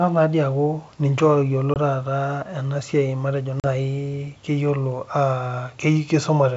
keyiolo enasia amu kisumate